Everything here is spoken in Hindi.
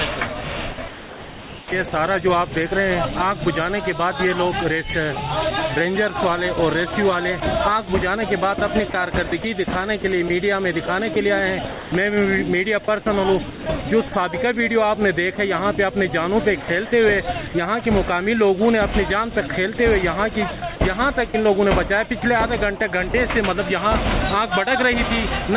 से ये सारा जो आप देख रहे हैं आग बुझाने के बाद ये लोग रेस रेंजर्स वाले और रेस्क्यू वाले आग बुझाने के बाद अपनी कारकर्दगी दिखाने के लिए मीडिया में दिखाने के लिए आए हैं मैं भी मीडिया पर्सन हूँ जो सबका वीडियो आपने देखा यहाँ पे अपने जानों पे खेलते हुए यहाँ के मुकामी लोगों ने अपनी जान पे खेलते हुए यहाँ की यहाँ तक इन लोगों ने बचाया पिछले आधे घंटे घंटे से मतलब यहाँ आग भटक रही थी